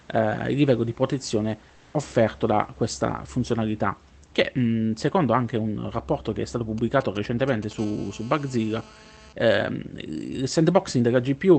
eh, il livello di protezione offerto da questa funzionalità che mh, mm, secondo anche un rapporto che è stato pubblicato recentemente su, su Bugzilla Ehm, il sandboxing della GPU